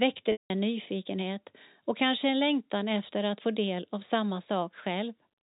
väckte en nyfikenhet och kanske en längtan efter att få del av samma sak själv.